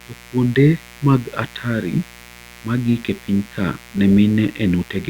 To kuonde mag atari maagik e pinyka ne mine en utegegi.